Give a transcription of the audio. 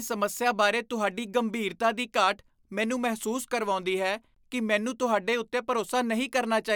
ਸਮੱਸਿਆ ਬਾਰੇ ਤੁਹਾਡੀ ਗੰਭੀਰਤਾ ਦੀ ਘਾਟ ਮੈਨੂੰ ਮਹਿਸੂਸ ਕਰਵਾਉਂਦੀ ਹੈ ਕਿ ਮੈਨੂੰ ਤੁਹਾਡੇ ਉੱਤੇ ਭਰੋਸਾ ਨਹੀਂ ਕਰਨਾ